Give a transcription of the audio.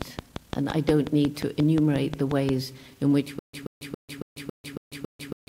And I don't need to enumerate the ways in which